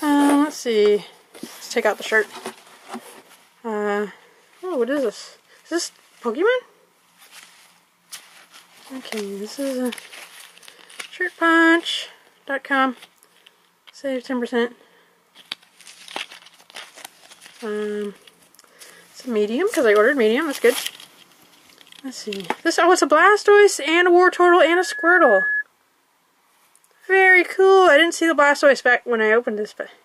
Um, let's see. Let's take out the shirt. Uh, oh, what is this? Is this Pokemon? Okay, this is a com Save 10%. Um, it's a medium, because I ordered medium. That's good. Let's see. This, oh, it's a Blastoise and a Wartortle and a Squirtle. Very cool. I didn't see the Blastoise back when I opened this, but